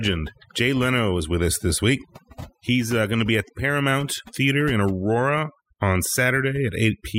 legend. Jay Leno is with us this week. He's uh, going to be at the Paramount Theater in Aurora on Saturday at 8